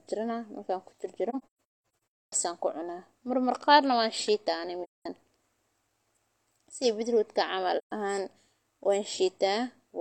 cune sas an kucuna marmar qarna wan shitaa ,sidha betrutka camal